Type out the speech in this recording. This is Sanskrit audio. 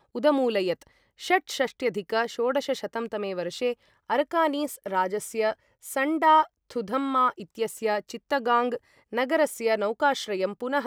उदमूलयत्, षट्षष्ट्यधिक षोडशशतं तमे वर्षे अरकानीस् राजस्य सण्डा थुधम्मा इत्यस्य चित्तगाङ्ग् नगरस्य नौकाश्रयं पुनः